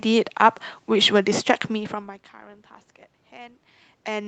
it up which will distract me from my current task at hand